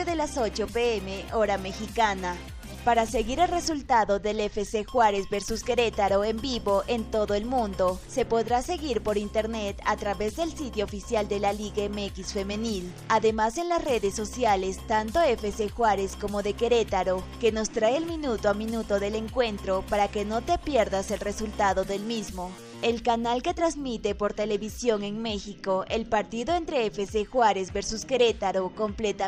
de las 8 pm hora mexicana para seguir el resultado del FC Juárez versus Querétaro en vivo en todo el mundo. Se podrá seguir por internet a través del sitio oficial de la Liga MX Femenil. Además en las redes sociales, tanto FC Juárez como de Querétaro, que nos trae el minuto a minuto del encuentro para que no te pierdas el resultado del mismo. El canal que transmite por televisión en México el partido entre FC Juárez versus Querétaro completamente